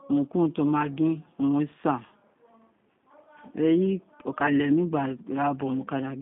urun ti oma gin owun ē san eyi o ka leghe mi gba ira bobo mo ka